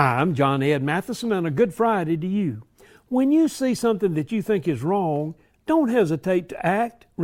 Hi, I'm John Ed Mathison, and a good Friday to you. When you see something that you think is wrong, don't hesitate to act,